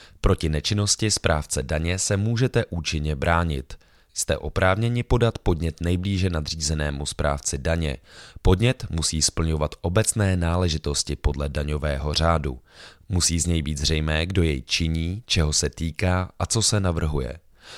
Proti nečinnosti správce daně se můžete účinně bránit. Jste oprávněni podat podnět nejblíže nadřízenému správci daně. Podnět musí splňovat obecné náležitosti podle daňového řádu. Musí z něj být zřejmé, kdo jej činí, čeho se týká a co se navrhuje.